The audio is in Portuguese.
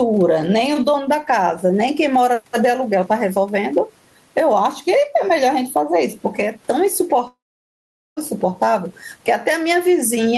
nem o dono da casa, nem quem mora de aluguel está resolvendo, eu acho que é melhor a gente fazer isso, porque é tão insuportável, insuportável, que até a minha vizinha,